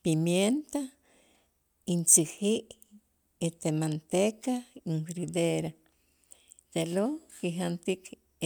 pimienta, intzäjä' ete manteca infridera, te'lo' kijantik